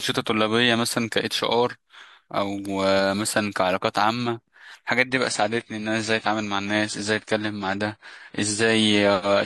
أنشطة طلابية مثلا ك اتش ار او آه، مثلا كعلاقات عامة الحاجات دي بقى ساعدتني ان انا ازاي اتعامل مع الناس ازاي اتكلم مع ده ازاي آه،